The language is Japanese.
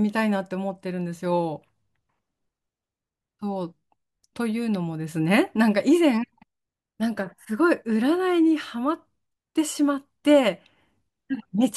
みたいなって思ってるんですよ。そう、というのもですね、なんか以前、なんかすごい占いにハマってしまって、めち